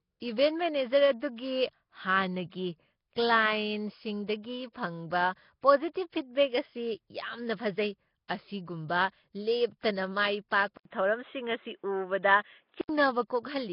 Event manager ꯑꯗꯨꯒꯤ ꯍꯥꯟꯅꯒꯤ ꯀ꯭ꯂꯥꯏꯑꯦꯟꯠꯁꯤꯡꯗꯒꯤ ꯐꯪꯕ ꯄꯣꯖꯤꯇꯤꯕ ꯐꯤꯗꯕꯦꯛ ꯑꯁꯤ ꯌꯥꯝꯅ ꯐꯖꯩ꯫ ꯑꯁꯤꯒꯨꯝꯕ ꯂꯦꯞꯇꯅ ꯃꯥꯏ ꯄꯥꯛꯄ ꯊꯧꯔꯝꯁꯤꯡ ꯑꯁꯤ ꯎꯕꯗ ꯆꯤꯡꯅꯕ ꯀꯣꯛꯍꯜꯂꯤ꯫